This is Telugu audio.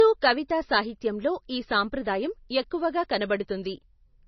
కవితా సాహిత్యంలో ఈ సాంప్రదాయం ఎక్కువగా కనబడుతుంది.